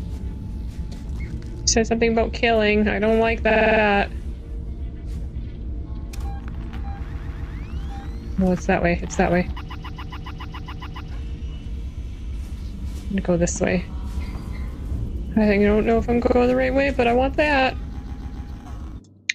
it. He said something about killing. I don't like that. No, it's that way. It's that way. I'm gonna go this way. I I don't know if I'm going the right way, but I want that.